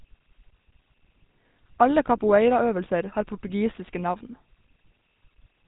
Alle capoeiraøvelser har portugisiske navn.